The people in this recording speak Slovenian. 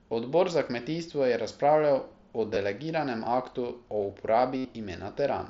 Odbor za kmetijstvo je razpravljal o delegiranem aktu o uporabi imena teran.